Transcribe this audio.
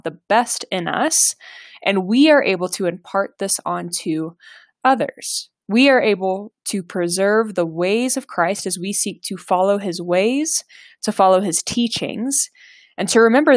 the best in us, and we are able to impart this onto others we are able to preserve the ways of Christ as we seek to follow his ways, to follow his teachings, and to remember